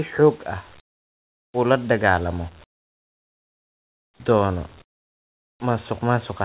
xoog ah ula dagaalami doono musuqmaasuqa.